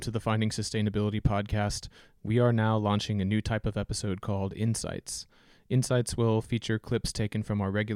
to the Finding Sustainability podcast. We are now launching a new type of episode called Insights. Insights will feature clips taken from our regular